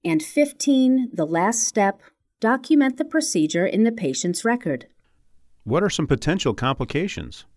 And 15, the last step, document the procedure in the patient's record. What are some potential complications?